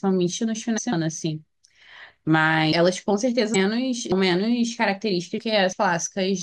principalmente nos finais semana, assim. Mas elas com certeza menos, menos características que essas clássicas